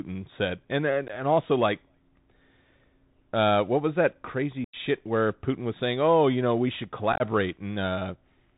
Putin said, and and, and also like uh, what was that crazy shit where Putin was saying, "Oh, you know, we should collaborate, and uh,